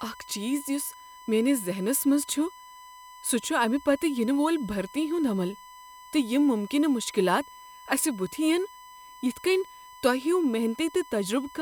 اکھ چیز یس میٲنس ذہنس منٛز چھ، سُہ چھ امہ پتہٕ ینہٕ وول بھرتی ہنٛد عمل، تہٕ یم ممکنہٕ مشکلات اسہ بُتھ ین یتھ کٔنۍ توہہ ہیُو محنتی تہٕ تجربہٕ